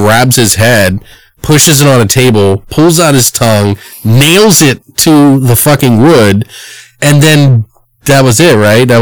grabs his head, pushes it on a table, pulls out his tongue, nails it to the fucking wood, and then that was it, right? That